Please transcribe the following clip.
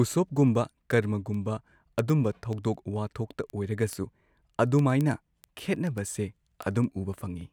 ꯎꯁꯣꯕꯒꯨꯝꯕ ꯀꯔꯃꯒꯨꯝꯕ ꯑꯗꯨꯝꯕ ꯊꯧꯗꯣꯛ ꯋꯥꯊꯣꯛꯇ ꯑꯣꯏꯔꯒꯁꯨ ꯑꯗꯨꯃꯥꯏꯅ ꯈꯦꯠꯅꯕꯁꯦ ꯑꯗꯨꯝ ꯎꯕ ꯐꯪꯉꯦ꯫